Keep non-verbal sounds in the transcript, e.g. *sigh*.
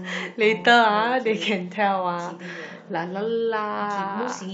later ah they can tell ah *noise*